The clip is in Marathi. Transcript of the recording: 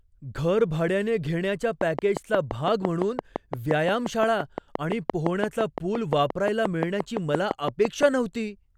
घर भाड्याने घेण्याच्या पॅकेजचा भाग म्हणून व्यायामशाळा आणि पोहण्याचा पुल वापरायला मिळण्याची मला अपेक्षा नव्हती.